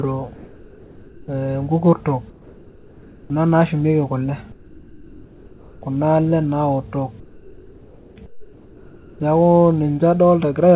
inkukurtok, kuna naashumieki kule, kuna lee naotok, neeku ninche aokito, neeku ninche adoolta egirae